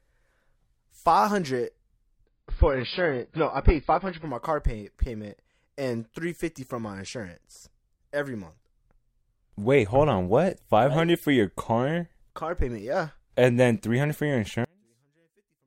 500 for insurance no i paid 500 for my car pay- payment and 350 for my insurance every month wait hold on what 500 for your car car payment yeah and then three hundred for your insurance. Three hundred and fifty for